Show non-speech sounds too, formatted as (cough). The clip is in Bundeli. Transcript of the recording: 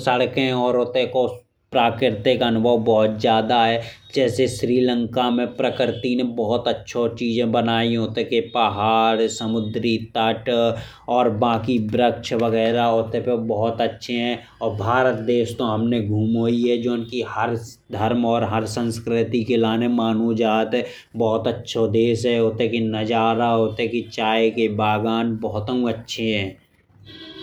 सड़कें और उतते को प्राकृतिक अनुभव बहुत ज्यादा है। श्रीलंका में प्रकृति ने बहुत अच्छी और सुंदर चीजें बनायी हैं। जैसे उनके पहाड़ समुद्रिक तट और वृक्ष वगैरह जो बहुत अच्छे हैं। और भारत देश तो हमने घूमो है। जोन की हर धर्म और हर संस्कृति के लाने मानो जात है बहुत अच्छा देश है। उतते के नजारा उतते के चाय के बागान बहुते अच्छे हैं। (noise)